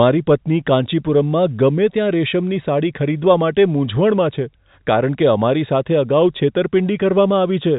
મારી પત્ની કાંચીપુરમમાં ગમે ત્યાં રેશમની સાડી ખરીદવા માટે મૂંઝવણમાં છે કારણ કે અમારી સાથે અગાઉ છેતરપિંડી કરવામાં આવી છે.